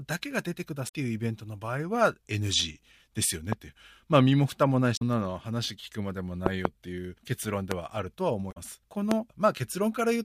だけが出てくだていうイベントの場合は NG ですよねっていうまあ身も蓋もないんなの話聞くまでもないよっていう結論ではあるとは思ますこのまあ結論から言う